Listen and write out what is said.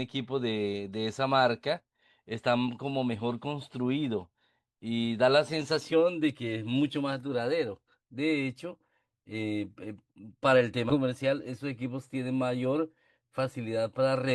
equipo de, de esa marca está como mejor construido y da la sensación de que es mucho más duradero. De hecho, eh, eh, para el tema comercial, esos equipos tienen mayor facilidad para